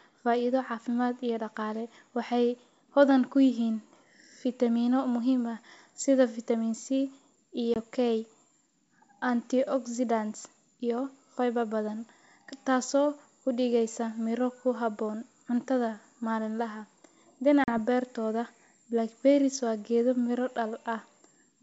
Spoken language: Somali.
faa’iido caafimaad iyo dhaqaale. Waxay hodan ku yihiin fitamiinno muhiim ah sida Vitaminka C iyo K, antioxidants, iyo fiber badan, taasoo ka dhigaysa miro ku habboon cuntada maalinlaha ah. Dhinaca beertooda, blackberries waa geedo miro dhal ah